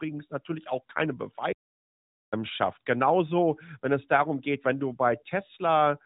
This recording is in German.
übrigens natürlich auch keine Beweise ähm, schafft. Genauso, wenn es darum geht, wenn du bei Tesla